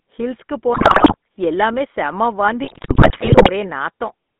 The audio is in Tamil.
ஹில்ஸ்ல போனா, எல்லாமே செம்ம வாந்தி பஸ்ஸே ஒரே நாத்தம்.